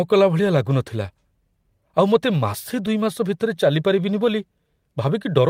କଲା ଭଳିଆ ଲାଗୁନଥିଲା ଆଉ ମତେ ମାସେ ଦୁଇମାସ ଭିତରେ ଚାଲିପାରିବିନି ବୋଲି ଭାବିକି ଡର